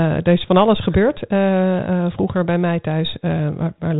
er is van alles gebeurd eh, vroeger bij mij thuis. Maar, laat